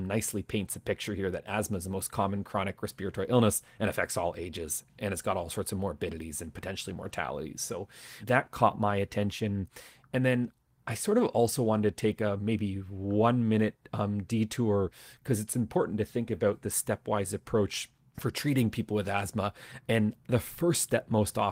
nicely paints a picture here that asthma is the most common chronic respiratory illness and affects all ages. And it's got all sorts of morbidities and potentially mortalities. So that caught my attention. And then I sort of also wanted to take a maybe one minute um, detour because it's important to think about the stepwise approach for treating people with asthma. And the first step, most